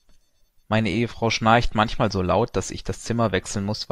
Meine Ehefrau schnarcht manchmal so laut, dass ich das Zimmer wechseln muss, weil